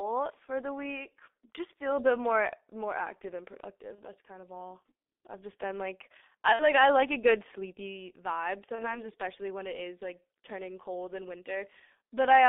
goal for the week just feel a bit more more active and productive that's kind of all i've just been like i like i like a good sleepy vibe sometimes especially when it is like turning cold in winter but i